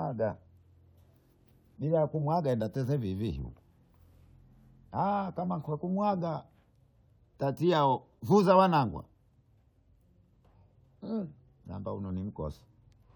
bila kumwaga aendacheza hivihivi kumwaga tatia ho vuza wanangu hao mmh ambaonimkosi